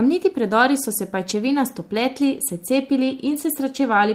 Kamniti predori so se pajčevinasto pletli, se cepili in se srečevali